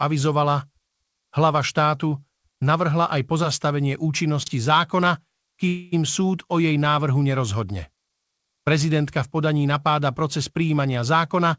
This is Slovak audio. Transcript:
avizovala, hlava štátu navrhla aj pozastavenie účinnosti zákona, kým súd o jej návrhu nerozhodne. Prezidentka v podaní napáda proces príjmania zákona